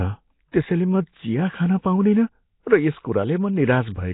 त्यसैले म चिया खान पाउँदिनँ र यस कुराले म निराश भएको